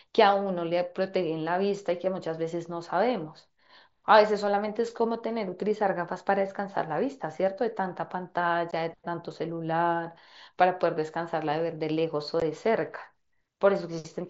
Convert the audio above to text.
que a uno le protegen la vista y que muchas veces no sabemos. A veces solamente es como tener, utilizar gafas para descansar la vista, ¿cierto? De tanta pantalla, de tanto celular, para poder descansarla de ver de lejos o de cerca. Por eso existen